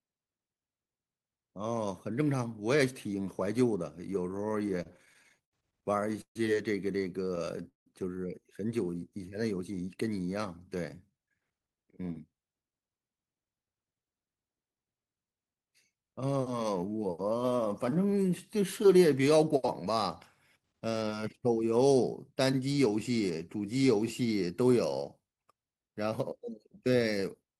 哦，很正常。我也挺怀旧的，有时候也玩儿一些这个这个，就是很久以以前的游戏，跟你一样。对，嗯，哦，我反正这涉猎比较广吧，呃，手游、单机游戏、主机游戏都有。然后，对